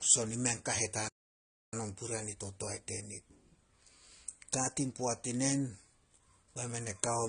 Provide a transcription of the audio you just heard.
son enit i mei a tuan kahet hanon puria nit o toae tenit. Ka tin poat inen bai men e kao